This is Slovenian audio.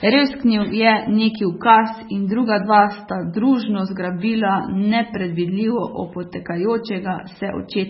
Revsknil je neki ukaz in druga dva sta družno zgrabila nepredvidljivo opotekajočega se očeta